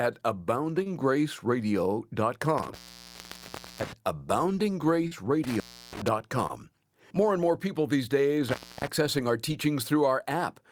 at aboundinggraceradio.com. aboundinggraceradio.com. More and more people these days accessing our teachings through our app.